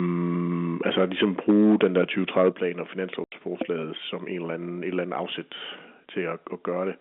Øhm, altså ligesom bruge den der 2030-plan og finanslovsforslaget som en eller anden, et eller andet afsæt til at, at gøre det.